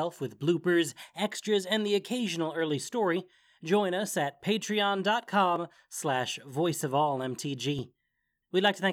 with bloopers, extras, and the occasional early story, join us at patreon.com slash voiceofallmtg. We'd like to thank